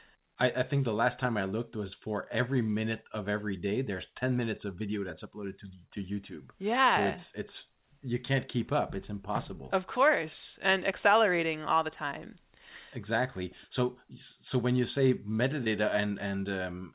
I, I, think the last time I looked was for every minute of every day, there's 10 minutes of video that's uploaded to to YouTube. Yeah. So it's it's you can't keep up. It's impossible. Of course, and accelerating all the time. Exactly. So so when you say metadata and and um,